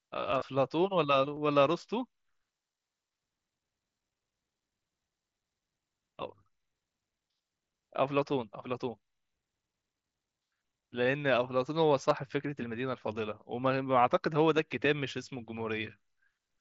أفلاطون ولا ولا أرسطو أو- أفلاطون أفلاطون لأن أفلاطون هو صاحب فكرة المدينة الفاضلة وما ما أعتقد هو ده الكتاب مش اسمه الجمهورية